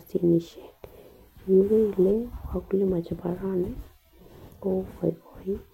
moshinishek. Ikere ile wakulima chebo rani ko